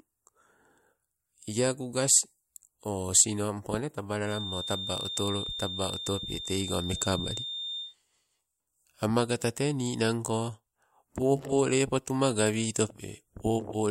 iagugas o osinompo nee tabalalammo taba otolo, taba otope teigo mekabali. Amagatate ninangko popo lepo tuma gawitope popo